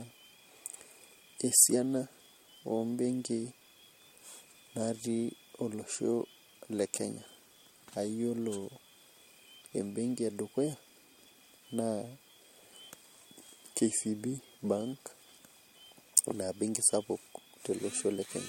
esiana ombenki natii olosho lekenya. Yiolo benki edukuya naa KCB bank na benki sapuk tolosho lekenya